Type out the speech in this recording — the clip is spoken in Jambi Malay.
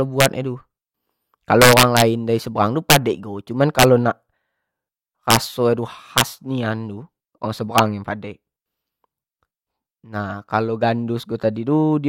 buat tu kalo orang lian seberang tu padek jugo cuma kalo nak raso tu khas nian ni, orang sebrang lah padek, nah kalo gandus tu tadi tu